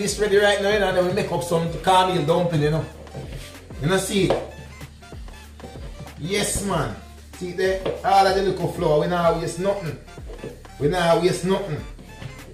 this ready right now, you know, and then we make up some caramel dumpling, you know. You know, see it? Yes, man. See there? All of the little flour, we now waste nothing. We now waste nothing.